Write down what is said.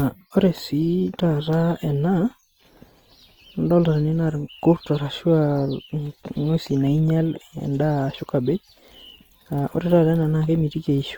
ore sii taata ena nadolita ninye enaa irkut ashu inguesi nainyial endaa ashu, cabbage. Ah ore taata ena naa kemitiki eisho